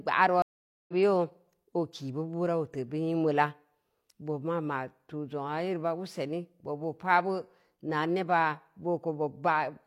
gbaaro yoo, oo kii bu buura, oo teud bun gem uuula, bob maa ma’ tu’ zongna yere ba useni, bob oo paabu naa neba boo ko bob ba